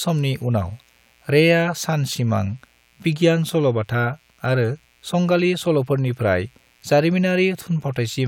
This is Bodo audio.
समनि उनाव, रेआ सानसिमां, बिगियान सल'बाथा, आरो संगालि सल'फोरनिफ्राय जारिमिनारि थुनफावथाइसिम